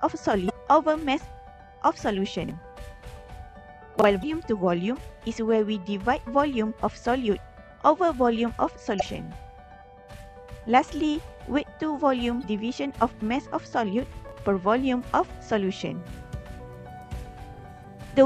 of solute over mass of solution. While volume to volume is where we divide volume of solute over volume of solution. Lastly, weight to volume division of mass of solute per volume of solution. The